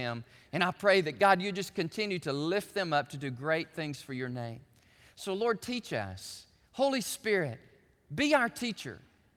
them. And I pray that, God, you just continue to lift them up to do great things for your name. So, Lord, teach us. Holy Spirit, be our teacher.